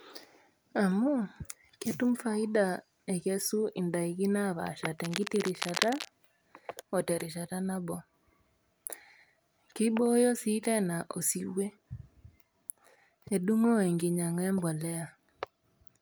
Amu ketum faida ekesu indaiki napaasha tenkiti rishata o terishat nabo, keibooyo sii teena enkinyanga embolea,